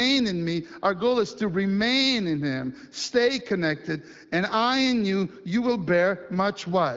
in me, our goal is to remain in him, stay connected, and I in you, you will bear much what?